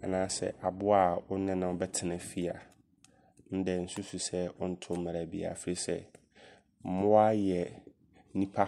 anaasɛ aboa wo ne no bɛtena fie a. Ndɛ nsusu sɛ wotoo mmara biaa. Firi sɛ mmoa yɛ nnipa